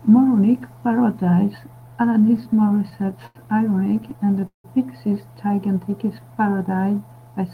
"Moronic" parodies Alanis Morissette's "Ironic," and the Pixies' "Gigantic" is parodied by